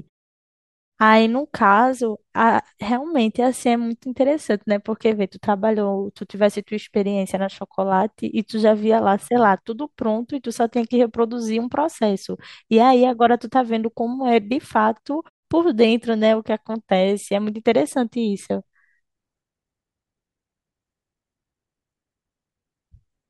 Aí, no caso, a- realmente assim é muito interessante, né? Porque, vê, tu trabalhou, tu tivesse tua experiência na chocolate e tu já via lá, sei lá, tudo pronto e tu só tinha que reproduzir um processo. E aí, agora tu tá vendo como é de fato por dentro, né? O que acontece. É muito interessante isso.